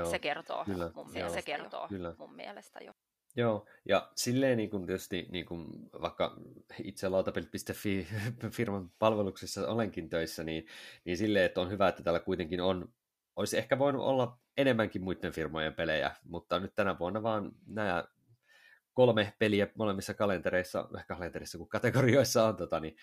Niin tota, se, Joo, se kertoo kyllä. mun mielestä jo. Joo, ja silleen niin kuin tietysti niin kuin vaikka itse lautapelit.fi firman palveluksessa olenkin töissä, niin, niin silleen, että on hyvä, että täällä kuitenkin on, olisi ehkä voinut olla enemmänkin muiden firmojen pelejä, mutta nyt tänä vuonna vaan nämä kolme peliä molemmissa kalentereissa, kalenterissa kuin kategorioissa on tota, niin